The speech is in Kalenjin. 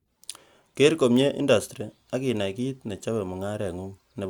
Geer komie indastri, ak inai kit nechobe mungarengung nemo